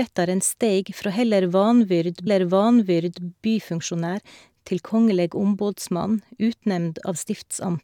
Skarprettaren steig frå heller vanvyrd byfunksjonær til kongeleg ombodsmann, utnemnd av stiftsamtmannen.